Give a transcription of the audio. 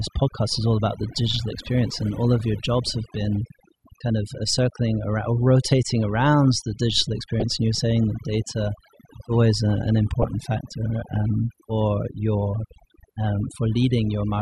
podcast is all about the digital experience, and all of your jobs have been uh, kind of uh, circling around, or rotating around the digital experience. And you're saying that data was always a, uh, an important factor um, for your um, for leading your